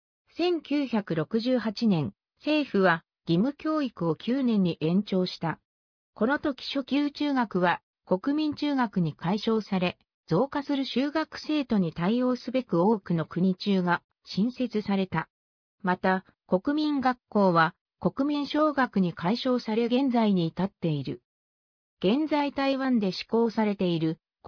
1968年、政府は義務教育を9年に延長した。この時初級中学は国民中学に解消され、増加する修学生徒に対応すべく多くの国中が新設された。また、国民学校は国民小学に解消され現在に至っている。現在台湾で施行されている